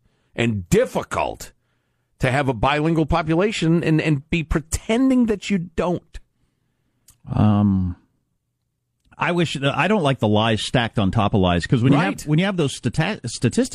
and difficult to have a bilingual population and and be pretending that you don't. Um. I wish uh, I don't like the lies stacked on top of lies because when right. you have when you have those stati- statistics